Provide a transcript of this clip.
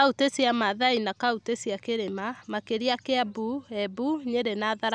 kauntĩ cia Maathai na kauntĩ cia Kirima, makĩria Kĩambu , Embu, Nyerĩ na